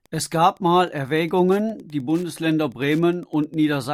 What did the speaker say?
Es gab mal Erwägungen, die Bundesländer Bremen und Niedersachsen